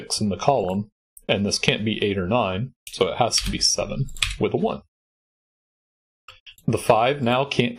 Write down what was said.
in the column, and this can't be 8 or 9, so it has to be 7 with a 1. The 5 now can't